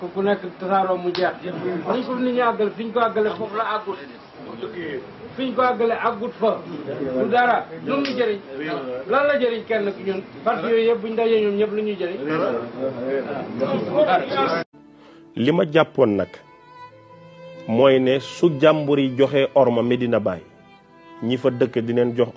ko ku nekk tasaaroo mu jeex am pour ni ñu àggal fi ñu ko àggale foofu la àggut fi ñu ko àggale àggut fa du dara lu mu jëriñ lan la jëriñ kenn ku ñun parti yooyu yëpp bu ñu dajee ñoom ñëpp lu ñuy jëriñ li ma jàppoon nag mooy ne su jàmbur yi joxe orma Medina Baye ñi fa dëkk di leen jox